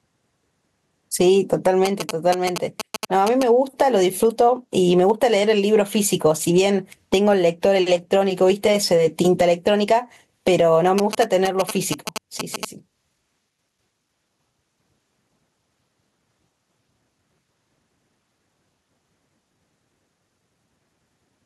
Sí, totalmente, totalmente. No, a mí me gusta, lo disfruto y me gusta leer el libro físico, si bien tengo el lector electrónico, ¿viste? Ese de tinta electrónica, pero no me gusta tenerlo físico. Sí, sí, sí.